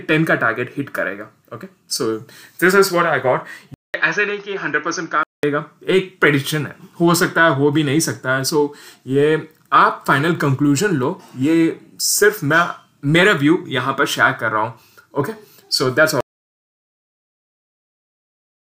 ten का target hit करेगा okay so this is what I got ये ऐसे नहीं कि हंड्रेड परसेंट काम करेगा एक प्रडिक्शन है हो सकता है हो भी नहीं सकता है सो so, ये आप फाइनल कंक्लूजन लो ये सिर्फ मैं मेरा व्यू यहाँ पर शेयर कर रहा हूँ ओके सो दैट्स ऑल